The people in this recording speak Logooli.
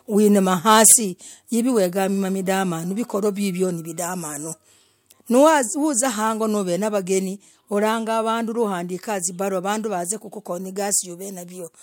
unamaa hasii hiv uigamima midamaduu vikhoro vivivoo nivibamanuu nooz nouzia hang'oo novene vagenii no andika zibaruah vanduu waze kukukonya igasii no venayoo